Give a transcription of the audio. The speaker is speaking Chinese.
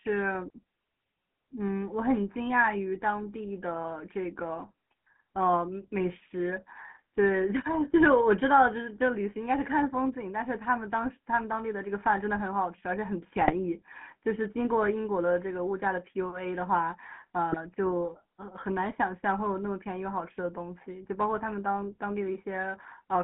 是，嗯，我很惊讶于当地的这个呃美食，就 就是我知道，就是这旅行应该是看风景，但是他们当时他们当地的这个饭真的很好吃，而且很便宜，就是经过英国的这个物价的 PUA 的话，呃，就呃很难想象会有那么便宜又好吃的东西，就包括他们当当地的一些呃